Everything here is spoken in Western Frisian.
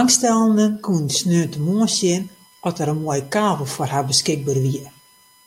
Belangstellenden koene sneontemoarn sjen oft der in moaie kavel foar har beskikber wie.